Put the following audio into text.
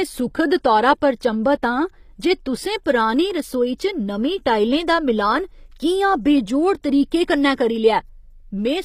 सुखद तौरा पर चंभत आं जे तुसें परानी रसोई च नमीं टाइलें दा मिलान कि'यां बेजोड़ तरीके कन्नै करी लेआ। में